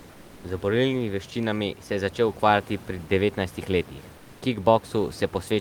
Z borilnimi veščinami se je začel ukvarjati pri devetnajstih letih, kikboksu se posveča